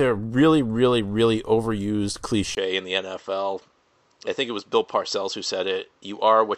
a really, really, really overused cliche in the NFL. I think it was Bill Parcells who said it you are what